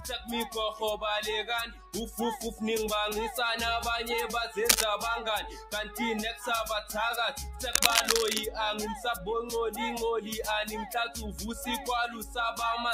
Step me go hobalegan. Uf uf uf ning bang isana banye bazenza bangan. Kanti next abatara. Step baloi angin sabongo lingoli anim tatu vusi kwalu sabaman